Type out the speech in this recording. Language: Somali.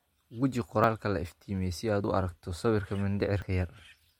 Guji qoraalka la iftiimiyay si aad u aragto sawirka mindhicirka yar.